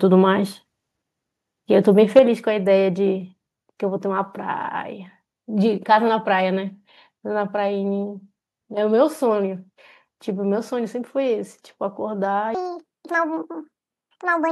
tudo mais. E eu tô bem feliz com a ideia de que eu vou ter uma praia. De casa na praia, né? Casa Na praia em- é o meu sonho. Tipo, o meu sonho sempre foi esse. Tipo, acordar e, e tomar um, um- tomar um banho